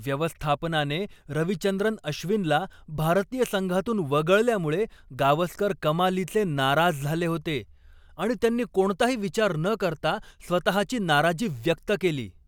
व्यवस्थापनाने रविचंद्रन अश्विनला भारतीय संघातून वगळल्यामुळे गावस्कर कमालीचे नाराज झाले होते आणि त्यांनी कोणताही विचार न करता स्वतःची नाराजी व्यक्त केली.